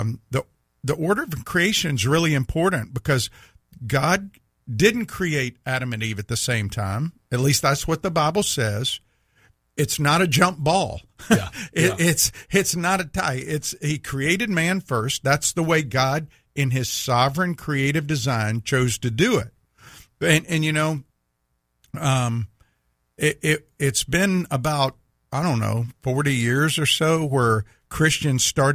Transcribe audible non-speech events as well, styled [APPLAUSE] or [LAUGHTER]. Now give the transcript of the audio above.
the the order of creation is really important because God didn't create Adam and Eve at the same time. At least that's what the Bible says. It's not a jump ball. [LAUGHS] Yeah, it, yeah. It's it's not a tie. It's he created man first. That's the way God, in His sovereign creative design, chose to do it. And and you know, um, it, it it's been about I don't know, 40 years or so where Christians started